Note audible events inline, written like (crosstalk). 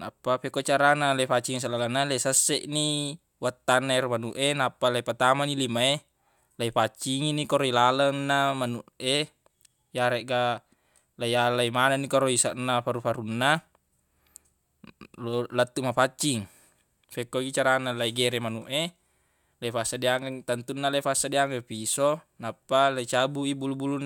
nappa fekko carana leifaccingi iseq lalenna leisesseq ni wettanna ero manuq e nappa leipatamani lima e leifaccingi ni koro ilalenna manuq e yaregga leiyalai manenni koro iseq na faru-farunna (hesitation) lettuq mafaccing fekko gi carana leigereq manuq e leifassediangen tentunna leifassediangeng fiso nappa leicabuq i bulu-bulunna